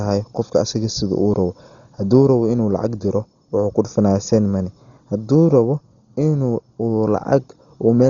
qofka asaga sidha uu rabaa, haduu raba inu lacag diro waxuu kudufanaya send money, hadu rabo inu lacag mel